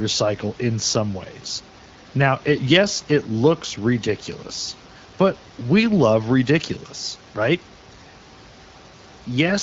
motorcycle in some ways now, it, yes, it looks ridiculous, but we love ridiculous, right? Yes,